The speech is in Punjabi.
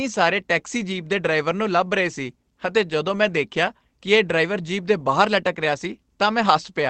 ਸਾਰੀ ਟੈਕਸੀ ਜੀਪ ਦੇ ਡਰਾਈਵਰ ਨੂੰ ਲੱਭ ਰਹੇ ਸੀ ਅਤੇ ਜਦੋਂ ਮੈਂ ਦੇਖਿਆ ਕਿ ਇਹ ਡਰਾਈਵਰ ਜੀਪ ਦੇ ਬਾਹਰ ਲਟਕ ਰਿਹਾ ਸੀ ਤਾਂ ਮੈਂ ਹੱਸ ਪਿਆ।